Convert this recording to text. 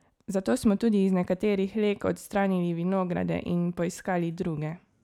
Zato smo tudi iz nekaterih leg odstranili vinograde in poiskali druge.